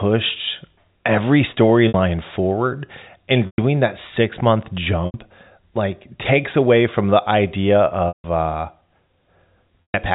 pushed every storyline forward and doing that six month jump like takes away from the idea of uh jetpacking,